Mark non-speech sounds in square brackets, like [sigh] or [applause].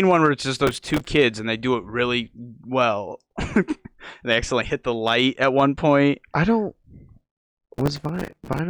one where it's just those two kids and they do it really well. [laughs] they accidentally hit the light at one point. I don't. Was Vine Vine